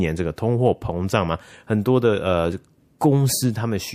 年这个通货膨胀嘛，很多的呃。公司他们需